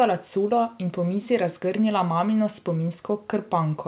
culo in po mizi razgrnila mamino spominsko krpanko.